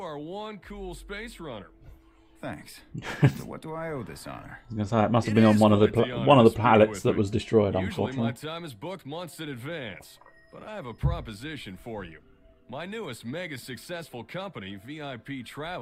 are one cool space runner. Thanks. so what do I owe this honor? I was say, it must have been it on one of the, the one of the planets that was destroyed. Usually unfortunately, my time is booked months in advance, but I have a proposition for you. My newest mega successful company, VIP Travel,